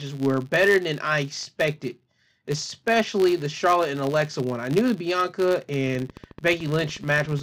were better than I expected especially the Charlotte and Alexa one. I knew the Bianca and Becky Lynch match was